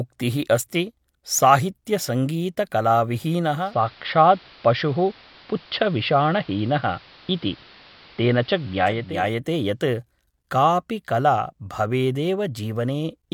उक्तिः अस्ति साहित्यसङ्गीतकलाविहीनः साक्षात् पशुः पुच्छविषाणहीनः इति तेन च ज्ञायते यत् कापि कला भवेदेव जीवने